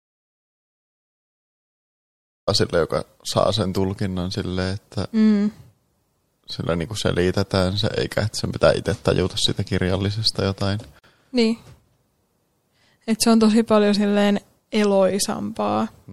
sille, joka saa sen tulkinnan sille, että mm. sillä niin kuin selitetään se, eikä että sen pitää itse tajuta sitä kirjallisesta jotain. Niin. Et se on tosi paljon silleen eloisampaa,